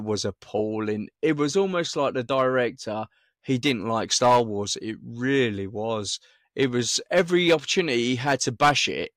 was appalling. It was almost like the director, he didn't like Star Wars. It really was. It was every opportunity he had to bash it,